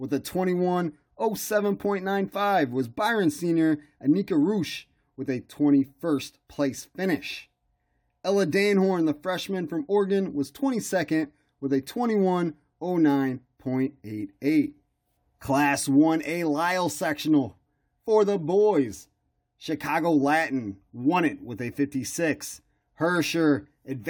With a 2107.95 was Byron senior Anika Roosh with a 21st place finish. Ella Danhorn, the freshman from Oregon, was 22nd with a 2109.88. Class 1A Lisle sectional for the boys. Chicago Latin won it with a 56. Herscher